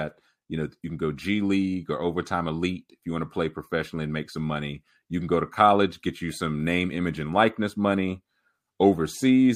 got you know you can go G League or Overtime Elite if you want to play professionally and make some money. You can go to college, get you some name, image, and likeness money. Overseas